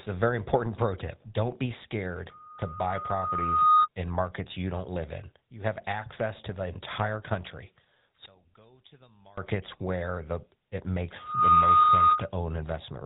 is a very important pro tip. Don't be scared to buy properties in markets you don't live in. You have access to the entire country, so go to the markets where the it makes the most sense to own investment